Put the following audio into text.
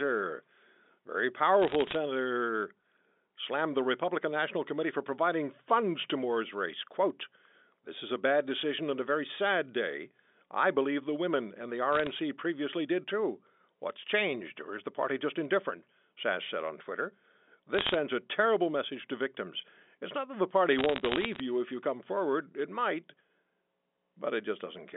very powerful senator, slammed the Republican National Committee for providing funds to Moore's race. Quote, this is a bad decision and a very sad day. I believe the women and the RNC previously did too. What's changed, or is the party just indifferent? Sasse said on Twitter. This sends a terrible message to victims. It's not that the party won't believe you if you come forward, it might, but it just doesn't